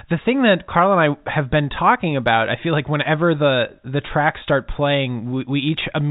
The thing that Karl and I have been talking about, I feel like whenever the the tracks start playing, we, we each